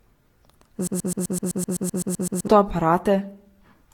fotoaparate?